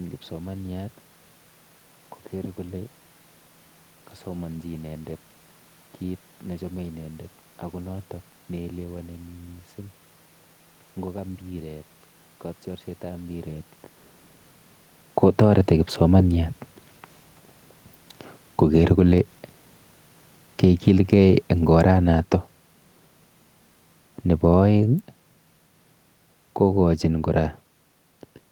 kipsomanyat koker kole kasomonji inendet kit nechome inendet ako notok neelewane miising, nkoka mpiret, katyarsetap mpiret kotoreti kipsomanyat koker kole kekilgei eng oranoto. Nepo oeng kokochin